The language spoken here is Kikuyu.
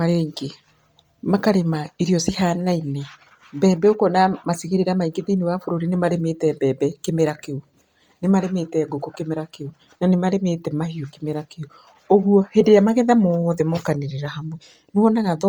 marĩ aingĩ, makarĩma irio cihanaine mbembe ũkona macigĩrĩra maingĩ thĩiniĩ bũrũri nĩmarĩmĩte mbembe kĩmera kĩũ, nĩmarĩmĩte ngũkũ kĩmera kĩũ, na nĩmarĩmĩte mahiũ kĩmera kĩũ, ũguo hĩndĩ ĩrĩa magetha mothe mokanĩrĩra hamwe, nĩwonaga